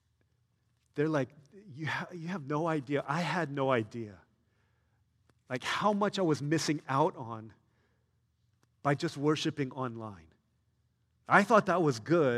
they're like, you, ha- you have no idea. I had no idea. Like how much I was missing out on by just worshiping online. I thought that was good,